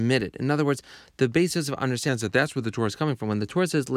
permitted. In other words, the Beis Yosef understands that that's where the Torah is coming from. When the Torah says